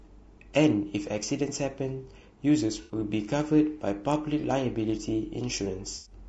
and if accidents happen users will be covered by public liability insurance